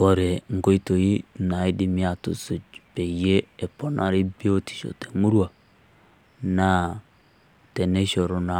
Kore nkoitoi naidimu atusuj peyie eponari biotisho temurua, naa teneishoru naa